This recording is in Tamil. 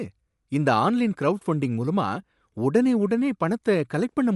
இந்த ஆன்லைன் கிரவுட்ஃபண்டிங் மூலமா உடனே உடனே பணத்த கலெக்ட் பண்ண